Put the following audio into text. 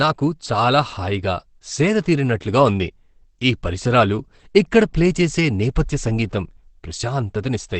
నాకు చాలా హాయిగా, సేద తీరినట్లుగా ఉంది, ఈ పరిసరాలు, ఇక్కడ ప్లే చేసే నేపథ్య సంగీతం ప్రశాంతతనిస్తాయి!